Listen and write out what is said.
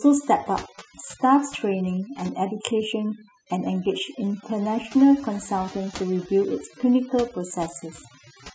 stepped up staff training and education and engaged international consultants to review its clinical processes